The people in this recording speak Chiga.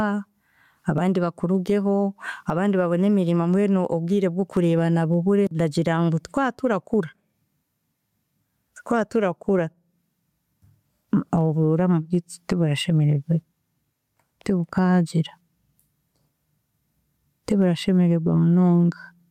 abandi bakurugeho, abandi baboone emirimo mbwenu obwire bw’okurebana bubure, ndagira ngu twaturakura, twaturakura oburamu bwitu tiburashemeregwa, tibukagira, tiburashemeregwa munonga.